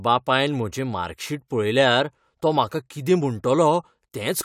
बापायन म्हजें मार्कशीट पळयल्यार, तो म्हाका कितें म्हणटलो तेंच